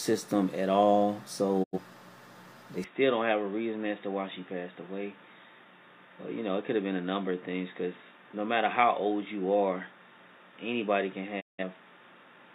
system at all. So they still don't have a reason as to why she passed away. But, you know, it could have been a number of things because no matter how old you are, anybody can have